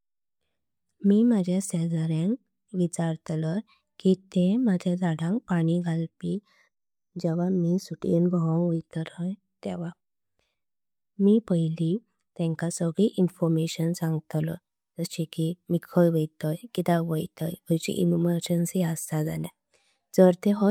मी माझ्या शेजाऱ्यांक विचारतलय कि ते माझ्या झाडांग। पाणी घालपी जेवा मी सुट्यें भावांक वैतलय तेवा। जर ते हाय